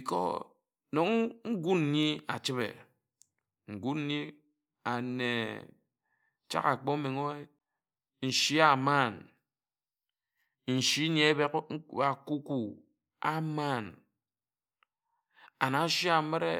because nnon n̄gun̄ nyi achibe ngún nyi ane chak akpó menghe n̄shi amán nshi ńyi ebek cocoa amań and ashe amire